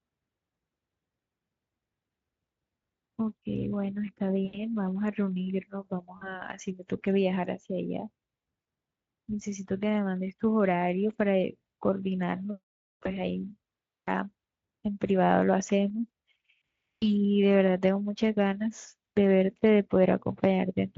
Ok, bueno, está bien, vamos a reunirnos, vamos así me toque viajar hacia allá. Necesito que me mandes tus horarios para eh, coordinarnos, ahí ya en privado lo hacemos. Y de verdad tengo muchas ganas de verte, de poder acompañarte en